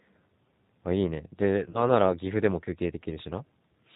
あ、いいね。で、なら岐阜でも休憩できるしな。